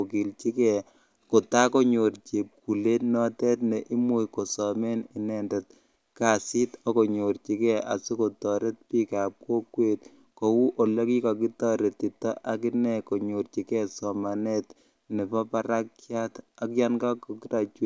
kokilchike kotaa konyor chepkulet notet neimuch kosomen inendet kasiit ak konyorchike ak kotoret biikab kokwet kouu olee kikokitoretito ak inee konyorchike somanet nebo barakiat ak yoon kakogradueten